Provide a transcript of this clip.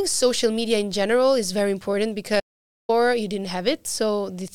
social media in general is very important because before you didn't have it. So the